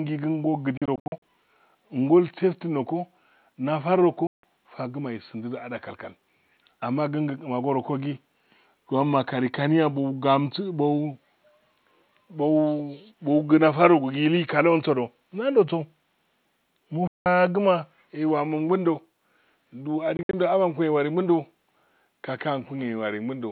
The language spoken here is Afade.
gogi di roko ngol seftin noko nafa roko fagima daisin gi adah kal-kal amma kin gokima goroko gi duwan makari kaniya bongam si bou-bou-do nafaro gugi taiyaloin se nando sodo mo faa gima mowangima ndau adigendo abankun ewaringundo kakan ku e ewaringundo